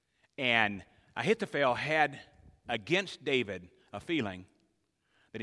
And Ahithophel had against David a feeling that he